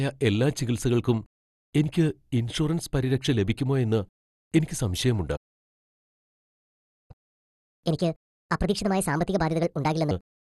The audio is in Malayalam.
എല്ലാ ചികിത്സകൾക്കും എനിക്ക് ഇൻഷുറൻസ് പരിരക്ഷ ലഭിക്കുമോ എന്ന് എനിക്ക് സംശയമുണ്ട് . എനിക്ക് അപ്രതീക്ഷിതമായ സാമ്പത്തിക ബാധ്യതകൾ ഉണ്ടാകില്ലെന്ന്